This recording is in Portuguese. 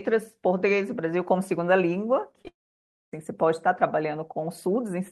Letras, português do Brasil como segunda língua, que você pode estar trabalhando com o SUDES,